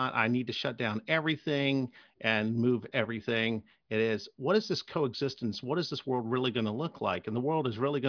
I need to shut down everything and move everything. It is, what is this coexistence? What is this world really going to look like? And the world is really going